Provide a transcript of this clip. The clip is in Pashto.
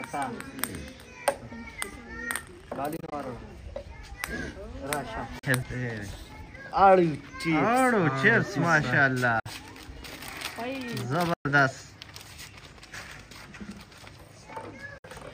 کالینوارو آړو چیپس آړو چیپس ماشاءالله زبردست